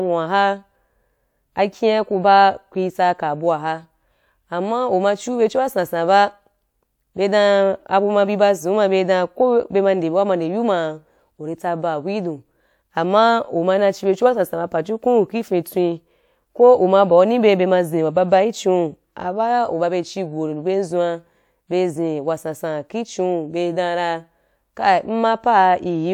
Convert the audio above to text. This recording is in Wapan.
anwu’a akin ku ba, kúl tsakɛ bu’a ha. Ama uma chiu be chu wasansan ba be dan abu ma bi ba zin’u ma be dan ku be ma nde bǔa ma nde yu ma, uri tsaba bui don, amma umɛ na cin bedu wasansan ba pajukun ifintwen, ko uma ba’uni ibe, be ma zin wa baba kichiu aba, uba be chi go’ be’n zun’a be zin wasansan ki chiu, be danra kai, inna pa’a iye